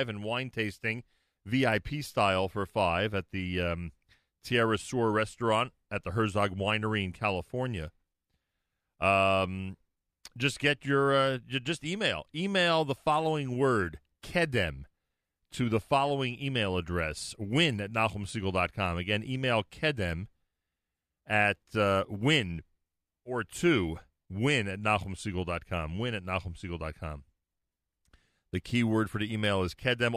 and wine tasting VIP style for five at the um, Tierra Sur restaurant at the Herzog Winery in California. Um, just get your uh, just email email the following word kedem to the following email address win at nachumsegal.com again email kedem at uh, win or two win at NachumSegal.com. Win at NachumSegal.com. The keyword for the email is Kedem.